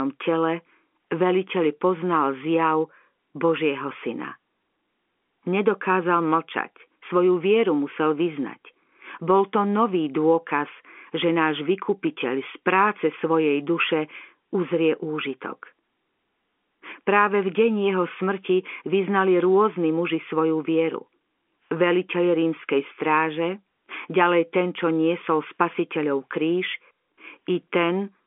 tele veliteľ poznal zjav Božieho syna. Nedokázal mlčať, svoju vieru musel vyznať. Bol to nový dôkaz, že náš vykupiteľ z práce svojej duše uzrie úžitok. Práve v deň jeho smrti vyznali rôzni muži svoju vieru. Veliteľ rímskej stráže, ďalej ten, čo niesol spasiteľov kríž – i ten,